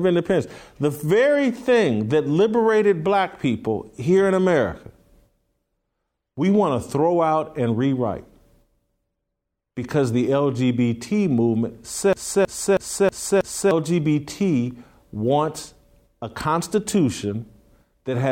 Independence, the very thing that liberated black people here in America, we want to throw out and rewrite because the LGBT movement says LGBT wants a constitution that has